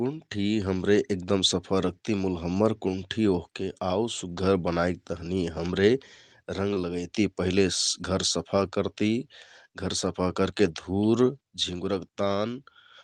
कुन्ठि हमरे एगदम सफा रखति मुल हम्मर कुन्ठि ओहके आउ सुग्घर बनाइक तहनि हमरे रंग लगैति । पहिले घर सफा करति, घर सफा करके धुर, झिंगुरक तान